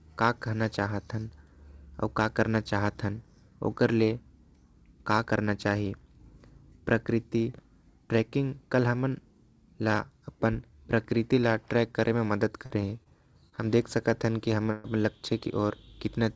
कहना अउ का करना चाहत। ही प्रकृति ट्रेकिंग कर कितना तेजी से लक्ष्य की ओर